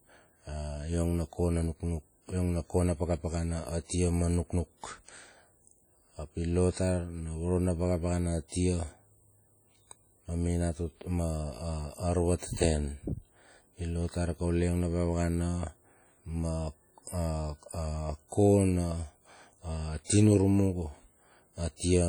a iong na kona nuknuk. Iong na kona paka pakana atia ma nuknuk, api lo tar na voro na paka pakana atia ma arvateten, ilo tar kaule iong na paka pakana ma kona a tinur mungo atia